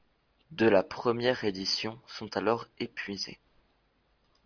de la première édition sont alors épuisés.